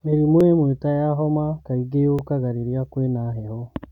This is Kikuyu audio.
Mĩrimũ ĩmwe ta yahahoma kaingĩ yũkaga rĩrĩa kwĩna heho.